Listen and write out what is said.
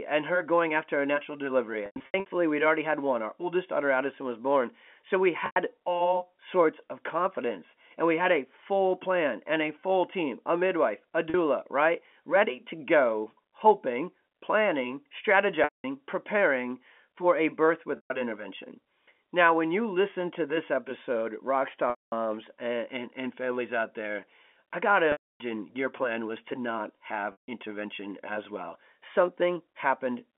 and her going after a natural delivery. And thankfully, we'd already had one. Our oldest daughter, Addison, was born. So we had all sorts of confidence and we had a full plan and a full team, a midwife, a doula, right? Ready to go, hoping, planning, strategizing, preparing for a birth without intervention. Now, when you listen to this episode, rock star moms and, and, and families out there, I got to imagine your plan was to not have intervention as well. Something happened